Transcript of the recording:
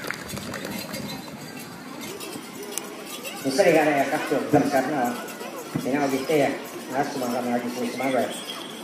ಮುಸಲಿಗಾರಯ ಕಷ್ಟು ಉಪಂಸರನ್ನ ದಿನಾಗಿಷ್ಟೇ ರಾಷ್ಟ್ರ ಮಹಾರಾಜ ಸುಮಾರು